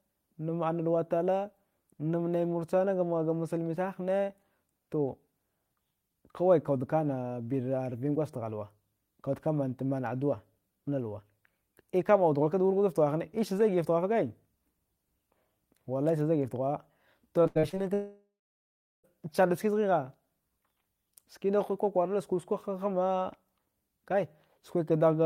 ana luwatala naimursana da masalmi sana hne tokawai kawudka ana bir rvin gwadjgaft ghalwa kawudka man addua naluwa ikamaɗwudda ghulakda wurghudafta ghwu. a hnee icha zɗa giɗaftaghwuafa kaiwallai chazɗa giɗafta ghuwa. ato gasinan chada skizzghigha skida huɗi dakwakwara da skuskwagh hama kai skwika